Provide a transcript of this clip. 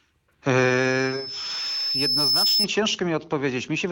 E, jednoznacznie ciężko mi odpowiedzieć. Mi się wydaje,